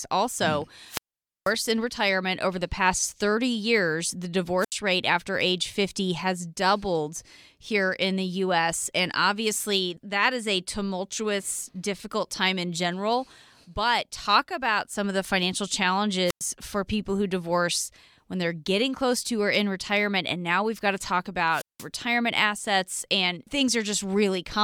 also. and retirement over the past 30 years, the divorce rate after age 50 has doubled here in the US. And obviously, that is a tumultuous, difficult time in general. But talk about some of the financial challenges for people who divorce when they're getting close to or in retirement. And now we've got to talk about retirement assets, and things are just really